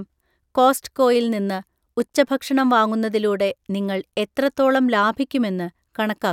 കോസ്റ്റ്കോയിൽ നിന്ന് ഉച്ചഭക്ഷണം വാങ്ങുന്നതിലൂടെ നിങ്ങൾ എത്രത്തോളം ലാഭിക്കുമെന്ന് കണക്കാക്കുക.